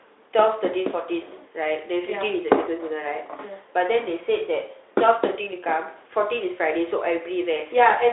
twelve thirteen fourteen right then fifteen is the Christmas dinner right but then they said that twelve thirteen to come fourteen is Friday so everybody rest